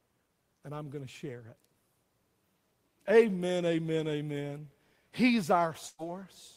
and I'm going to share it. Amen, amen, amen. He's our source.